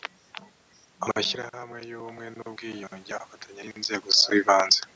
amashyirahamwe y ubumwe n ubwiyunge afatanya n inzego z ibanze